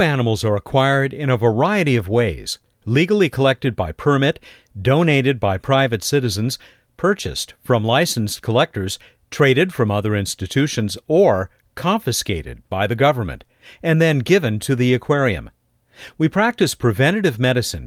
animals are acquired in a variety of ways legally collected by permit, donated by private citizens, purchased from licensed collectors, traded from other institutions, or confiscated by the government, and then given to the aquarium. We practice preventative medicine